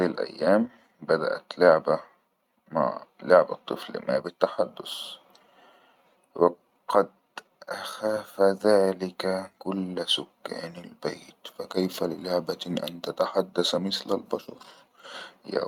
الأيام بدأت لعبة مع لعبة الطفل ما بالتحدس وقد أخاف ذلك كل سكان البيت فكيف للعبة أن تتحدث مثل البشر يا